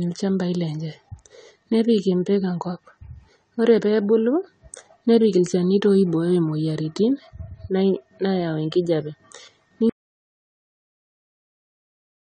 ilchambai lenye ,nepik impik enkop, ore peebulu nepik ilchanito oibooyo moyiaritin nayaki enkijape